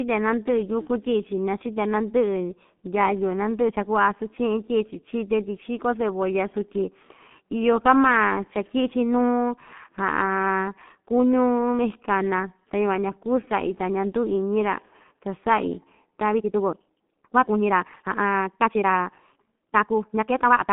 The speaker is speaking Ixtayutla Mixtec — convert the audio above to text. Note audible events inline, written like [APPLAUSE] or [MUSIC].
nandɨ'ɨ yukú tyi'i‑chi ñachite nandɨ'ɨ ndyayu nandɨ'ɨ cha kuu asɨɨn chi'in tyi'i‑chi chite tyi xiko cebolla sutyi iyo‑ka maa cha‑tyi'i‑chi nuu [HESITATION] kuñu mexicana ta yukuan ñaku sa'i ta ña‑nduu iñi‑ra cha‑sa'i ta vityin tuku ku'va kuñi‑ra [HESITATION] kachi‑ra taku ñaketa va'a